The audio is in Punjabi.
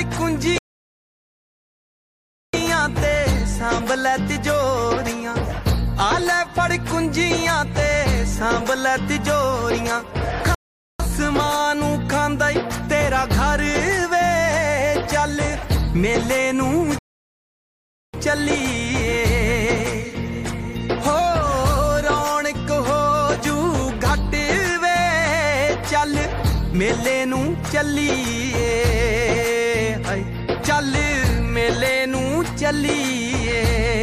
ਕੁੰਜੀਆਂ ਤੇ ਸਾਂਭ ਲੈ ਤਿਜੋਰੀਆਂ ਆਲੇ ਫੜ ਕੁੰਜੀਆਂ ਤੇ ਸਾਂਭ ਲੈ ਤਿਜੋਰੀਆਂ ਖਸਮਾਂ ਨੂੰ ਖਾਂਦਾ ਤੇਰਾ ਘਰ ਵੇ ਚੱਲ ਮੇਲੇ ਨੂੰ ਚੱਲੀਏ ਹੋ ਰੌਣਕ ਹੋ ਜੂ ਘਟ ਵੇ ਚੱਲ ਮੇਲੇ ਨੂੰ ਚੱਲੀਏ ਹਾਈ ਚੱਲ ਮੇਲੇ ਨੂੰ ਚੱਲੀਏ